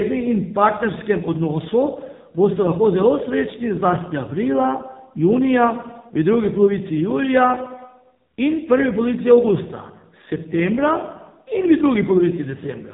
in partnerskem odnosu boste lahko zelo srečni zlasti aprila, junija, v drugi polovici julija in prvi polovici avgusta, septembra in v drugi polovici decembra.